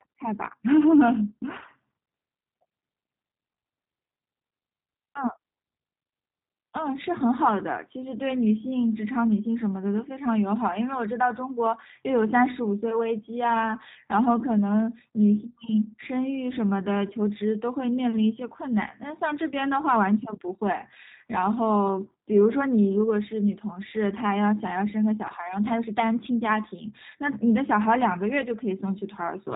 态吧。嗯，是很好的。其实对女性、职场女性什么的都非常友好，因为我知道中国又有三十五岁危机啊，然后可能女性生育什么的、求职都会面临一些困难。那像这边的话，完全不会。然后，比如说你如果是女同事，她要想要生个小孩儿，然后她又是单亲家庭，那你的小孩儿两个月就可以送去托儿所，